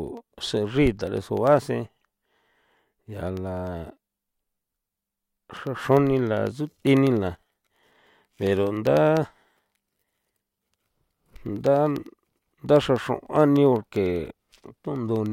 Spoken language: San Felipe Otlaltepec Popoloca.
sen nchri taresua sen ya la xra xran ni la tsuth'i ni la pero nda nda ndaxra xraꞌuan ni porke tundo